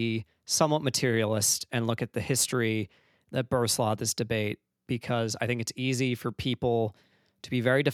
somewhat materialist and look at the history that Burislaw, this debate, because I think it's easy for people to be very